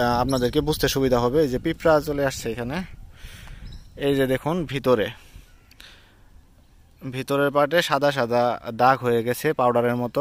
আপনাদেরকে বুঝতে সুবিধা হবে এই যে পিঁপড়া চলে আসছে এখানে এই যে দেখুন ভিতরে ভিতরের পাটে সাদা সাদা দাগ হয়ে গেছে পাউডারের মতো